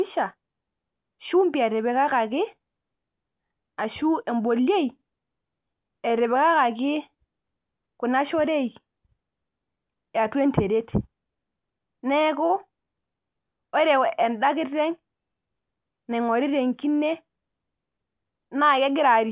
enapisha shumbi etipikaki ashu ebololie , etipikaki kuna kishu oorei atua enteret neeku , ore eda kititeng' naing'orita enkine naa kegira